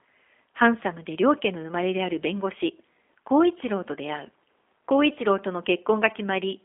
ハンサムで両家の生まれである弁護士、孝一郎と出会う。孝一郎との結婚が決まり、